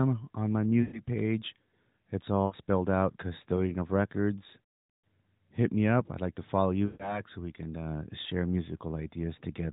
on my music page. It's all spelled out, Custodian of Records. Hit me up. I'd like to follow you so we can uh, share musical ideas together